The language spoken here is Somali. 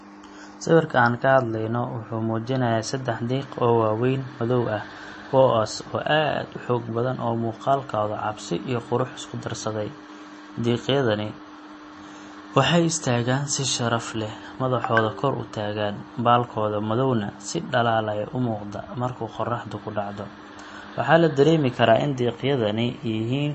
Sawirka aan ka hadlayno wuxuu muujinayaa saddex diiq oo waaweyn, madow ah, kuwaas oo aad u xoog badan oo muuqaalkooda cabsi iyo qurux isku darsaday. Diigyadani waxay istaagaan si sharaf leh, madaxooda kor u taagan, baalalkooda madowna si dhalaalaya u muuqda marka qorraxdu ku dhacdo. Waxaa la dareemi karaa in diigyadani yihiin